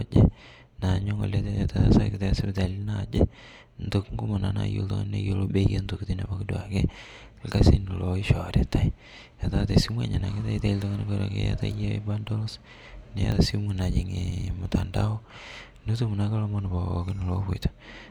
loje, anyoo ng'ole etaasaki te sipitalini naaje, ntoki kumok naa nayeu ltungani neyiolou peeyie ntokitin pooki duake, ilkasin loishooritae, metaa te esimu enye taake taata eitai ltungani bora ake ieta iyie bundles, nieta esimu naji ormutandao, nitum naake lomon pooki opoito,